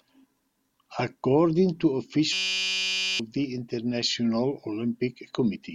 According to official of the International Olympic Committee.